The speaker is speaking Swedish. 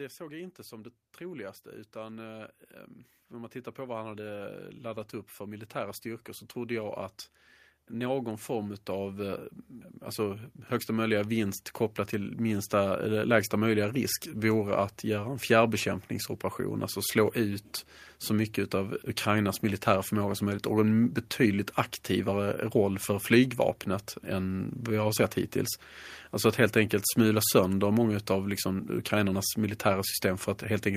såg jag inte som det troligaste utan eh, om man tittar på vad han hade laddat upp för militära styrkor så trodde jag att någon form av eh, alltså, högsta möjliga vinst kopplat till minsta, lägsta möjliga risk vore att göra en fjärrbekämpningsoperation, alltså slå ut så mycket av Ukrainas militära förmåga som möjligt och en betydligt aktivare roll för flygvapnet än vad vi har sett hittills. Alltså att helt enkelt smula sönder många av liksom ukrainarnas militära system för att helt enkelt